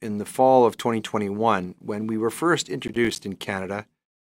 in the fall of 2021 when we were first introduced in Canada